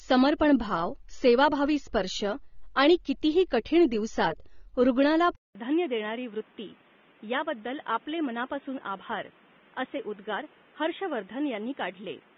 समर्पणभाव, सेवाभावी स्पर्श आणि कितीही कठीण दिवसात रुग्णाला प्रधान्य देणारी वृत्ती याबद्दल आपले मनापासून आभार, असे उद्गार हर्षवर्धन यांनी काढले.